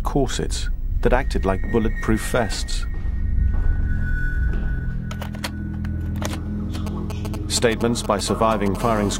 corsets that acted like bulletproof vests. Statements by surviving firing